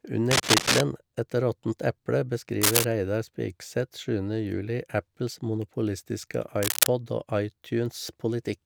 Under tittelen "Et råttent eple" beskriver Reidar Spigseth 7. juli Apples monopolistiske iPod- og iTunes-politikk.